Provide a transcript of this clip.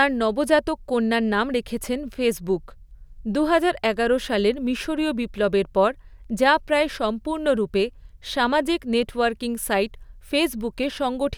তাঁর নবজাতক কন্যার নাম রেখেছেন 'ফেসবুক', দুহাজার এগারো সালের মিশরীয় বিপ্লবের পর, যা প্রায় সম্পূর্ণরূপে সামাজিক নেটওয়ার্কিং সাইট ফেসবুকে সংগঠিত